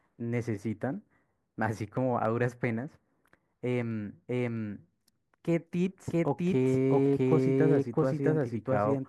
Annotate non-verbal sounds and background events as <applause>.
necesitan, <laughs> así como a duras penas. Em, ¿qué tips o qué cositas así tú has identificado